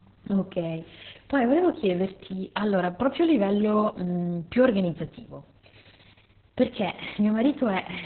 ok, poi volevo chiederti, allora, proprio a livello mm, più organizzativo, perché mio marito è